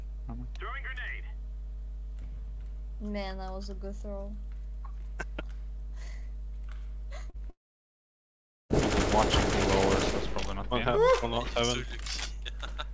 armor. Throwing grenade. Man, that was a good throw. watching the lowers. That's probably not one not heaven.